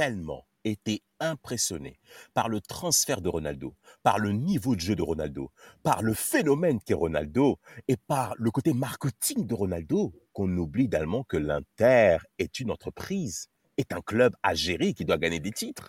tellement été impressionné par le transfert de Ronaldo, par le niveau de jeu de Ronaldo, par le phénomène qu'est Ronaldo et par le côté marketing de Ronaldo qu'on oublie d'allemand que l'Inter est une entreprise est un club à qui doit gagner des titres.